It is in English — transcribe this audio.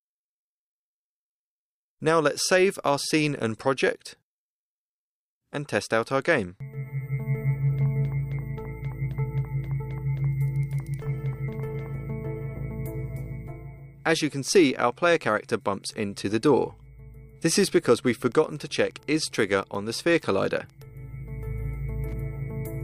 Now let's save our scene and project and test out our game. As you can see, our player character bumps into the door. This is because we've forgotten to check is trigger on the sphere collider.